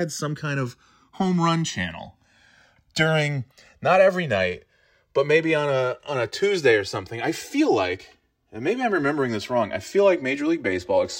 some kind of home run channel during not every night but maybe on a on a tuesday or something i feel like and maybe I'm remembering this wrong. I feel like Major League Baseball